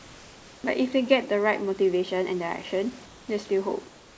but if they get the right motivation and direction there's still hope